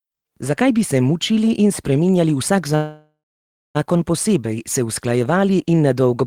Zakaj bi se mučili in spreminjali vsak zakon posebej, se usklajevali in na dolgo